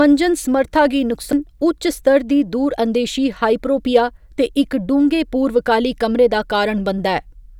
समंजन समर्था गी नुक्सान, उच्च स्तर दी दूर अंदेशी हाइपरोपिया ते इक डूंह्‌गे पूर्वकाली कमरे दा कारण बनदा ऐ।